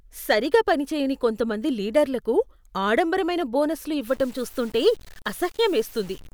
సరిగా పనిచేయని కొంతమంది లీడర్లకు ఆడంబరమైన బోనస్లు ఇవ్వటం చూస్తుంటే అసహ్యమేస్తుంది.